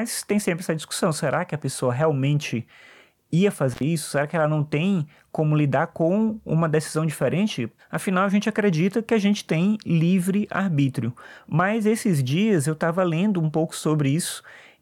tem sempre essa discussão: será que a pessoa realmente ia fazer isso? Será que ela não tem como lidar com uma decisão diferente? Afinal, a gente acredita que a gente tem livre arbítrio. Mas esses dias eu estava lendo um pouco sobre isso